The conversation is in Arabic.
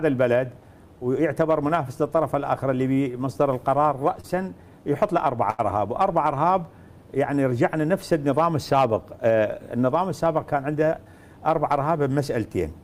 البلد ويعتبر منافس للطرف الآخر اللي بمصدر القرار رأسا يحط له أربع أرهاب وأربع أرهاب يعني رجعنا نفس النظام السابق آه، النظام السابق كان عنده أربع أرهاب بمسألتين إذا